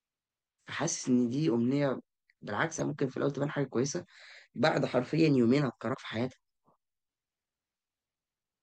فحاسس ان دي امنيه بالعكس ممكن في الاول تبان حاجه كويسه بعد حرفيا يومين هتكرهك في حياتك